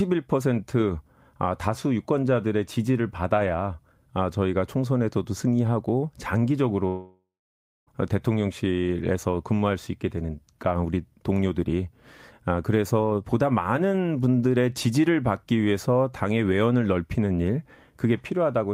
51% 아, 다수 유권자들의 지지를 받아야 아, 저희가 총선에서도 승리하고 장기적으로 대통령실에서 근무할 수 있게 되니까 우리 동료들이 아, 그래서 보다 많은 분들의 지지를 받기 위해서 당의 외연을 넓히는 일 그게 필요하다고